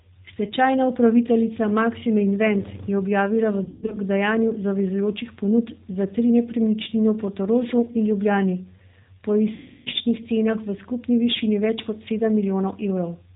Stečajna upraviteljica Maksime Invest je objavila vabilo k dajanju zavezujočih ponudb za tri nepremičnine v Portorožu in Ljubljani po izhodiščnih cenah v skupni višini več kot sedem milijonov evrov.